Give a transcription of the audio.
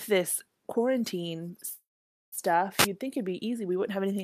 this quarantine stuff. You'd think it'd be easy. We wouldn't have anything